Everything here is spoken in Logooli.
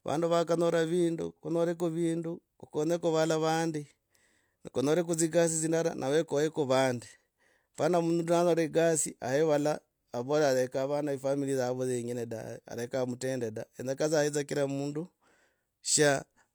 vandu vakanyora vindu kunyoreko vindu. Kukonyeko valala uandi kunyereka kudzigasi tsindara nahe kuweka vandi. Pana mundu nanyole ekasi ahe valala. avole aleka vana ve dzi family dziavo dzienyene dave. areka mutende da kenyaka dza ahe kila mundu sha.